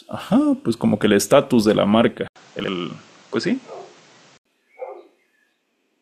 ajá, pues como que el estatus de la marca, el pues sí,